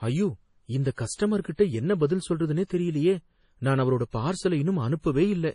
ஐயோ! இந்த கஸ்டமர்கிட்ட என்ன பதில் சொல்றதுன்னு தெரியலயே, நான் அவரோட பார்சல இன்னும் அனுப்பவே இல்ல